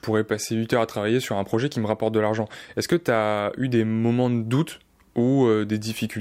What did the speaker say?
pourrais passer 8 heures à travailler sur un projet qui me rapporte de l'argent. Est-ce que tu as eu des moments de doute ou des difficultés